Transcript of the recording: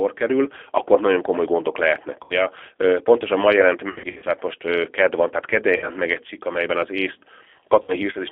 kerül, akkor nagyon komoly gondok lehetnek. Ugye pontosan ma jelent meg, illetve hát most kedv van, tehát kedden jelent meg egy cikk, amelyben az észt katonai hírszerzésnek